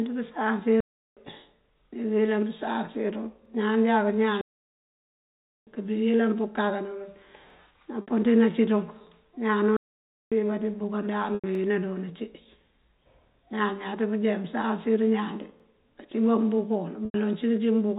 pësansirul mëyëlanëţ pësansir. Ñaan jáku ñaan këbí yëlan pëkakanul napën ţína cíţ unk. Ñaan o nasiyën baţí búkandáanul bí nadoon nëcí. Ñaan jáţ pëjá pësansir ñaan de acíba mëmbúkool. Baloŋ cí këcí mëmbúka